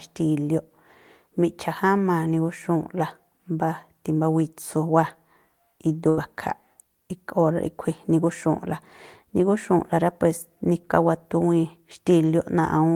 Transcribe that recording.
xtílióꞌ, miꞌcha̱ jáma̱a nigúxu̱u̱nꞌla mbá timbá witsu wáa̱ iduu a̱kha̱ꞌ nigúxu̱u̱nꞌla. Nigúxu̱u̱nꞌla rá, pues nika áwa̱túwiin xtílióꞌ náa̱ꞌ awúún